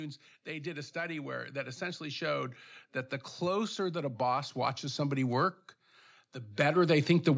they did a study where that essentially showed that the closer that a boss watches somebody work, the better they think the